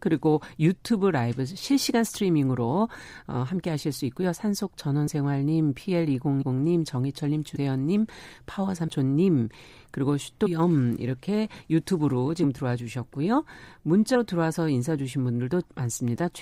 그리고 유튜브 라이브 실시간 스트리밍으로 어, 함께 하실 수 있고요. 산속 전원생활님, PL2020님, 정희철님, 주세연님, 파워삼촌님, 그리고 슈토리엄 이렇게 유튜브로 지금 들어와 주셨고요. 문자로 들어와서 인사 주신 분들도 많습니다.